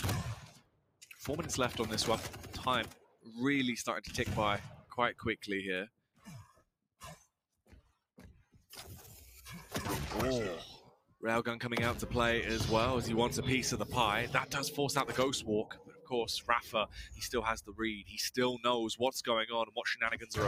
Four minutes left on this one. Time really starting to tick by quite quickly here. Oh, Railgun coming out to play as well as he wants a piece of the pie. That does force out the Ghost Walk, but of course Rafa, he still has the read. He still knows what's going on and what shenanigans are